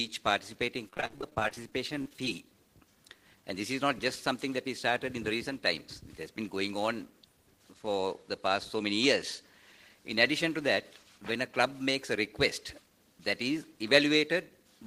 each participating club a participation fee. And this is not just something that we started in the recent times. It has been going on for the past so many years. In addition to that, when a club makes a request, that is evaluated by